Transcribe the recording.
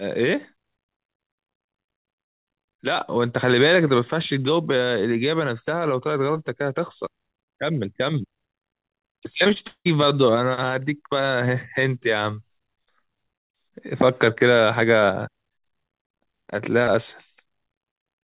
آه ايه لا وانت خلي بالك انت ما ينفعش تجاوب آه، الإجابة نفسها لو طلعت غلط انت كده هتخسر كمل كمل بس هي مش تأكيد برضه انا هديك بقى هنت يا عم فكر كده حاجة هتلاقيها اسهل